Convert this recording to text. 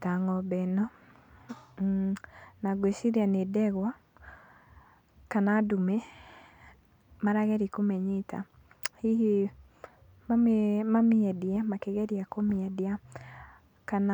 ng'ombe ĩno. Na ngwĩciria nĩ ndegwa kana ndume, marageria kũmĩnyita hihi mamĩendie, makigeria kũmĩendia, kana